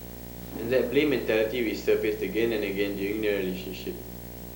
and that blame mentality resurfaced again and again during their relationship